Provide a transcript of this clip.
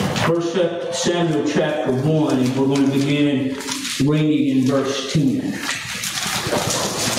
First Samuel chapter 1, and we're going to begin reading in verse 10.